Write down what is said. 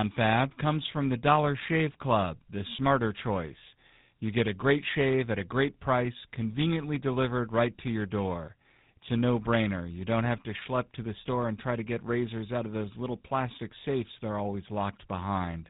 confab comes from the Dollar Shave Club, the smarter choice. You get a great shave at a great price, conveniently delivered right to your door. It's a no brainer. You don't have to schlep to the store and try to get razors out of those little plastic safes they're always locked behind.